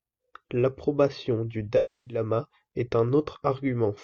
L’approbation du dalaï-lama est un autre argument